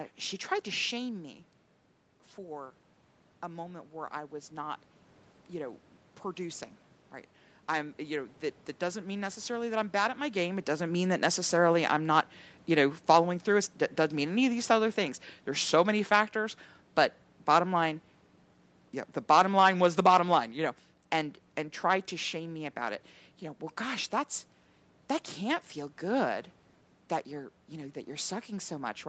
she tried to shame me for a moment where I was not you know, producing, right? I'm, you know, that, that doesn't mean necessarily that I'm bad at my game. It doesn't mean that necessarily I'm not, you know, following through. It d- doesn't mean any of these other things. There's so many factors, but bottom line, yeah, the bottom line was the bottom line, you know, and, and try to shame me about it. You know, well, gosh, that's, that can't feel good that you're, you know, that you're sucking so much